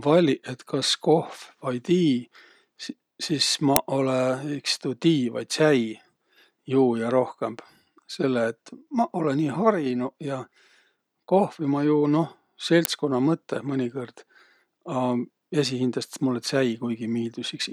valliq, et kas kohv vai tii, si- sis maq olõ iks tuu tii vai tsäi juuja rohkõmb, selle et maq olõ nii harinuq ja. Kohvi ma juu, noh, seltskunna mõttõh mõnikõrd, a esiqhindäst mullõ tsäi kuigi miildüs iks